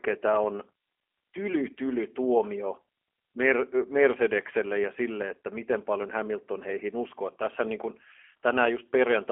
tämä on tyly, tyly tuomio Mer- Mercedekselle ja sille, että miten paljon Hamilton heihin uskoo. Tässä niin kuin, tänään just perjantaina